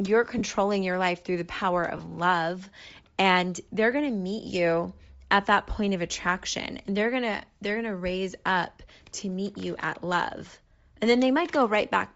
you're controlling your life through the power of love and they're going to meet you at that point of attraction and they're going to they're going to raise up to meet you at love. And then they might go right back